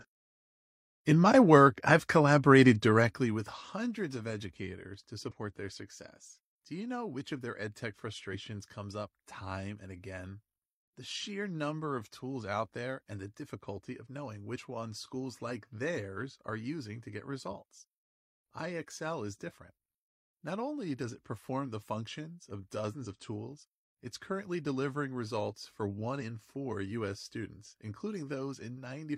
in my work, I've collaborated directly with hundreds of educators to support their success. Do you know which of their edtech frustrations comes up time and again? The sheer number of tools out there and the difficulty of knowing which ones schools like theirs are using to get results. IXL is different. Not only does it perform the functions of dozens of tools, it's currently delivering results for 1 in 4 U.S. students, including those in